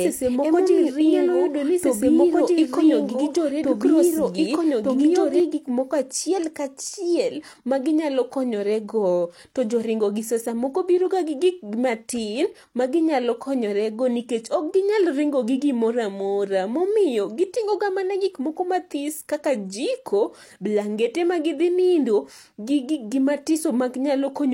Emomiyo inyalo yudo ni seche moko ji ringo, to biro ikonyogi gi jo Red Cross gi to miyogi gik moko achiel ka chiel maginyalo konyorego, to joringogi samoro biroga gi gik matin maginyalo konyorego nikech ok ginyal ringo gi gimoro amora, momiyo giting'o ga mana gik moko mathis kaka jiko blangete magidhi nindo gi giggi mathiso manyalo